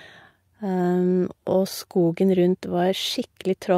Og skogen rundt var skikkelig